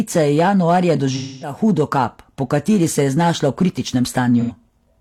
je januarja hudo kap, po kateri se je znašla v kritičnem stanju.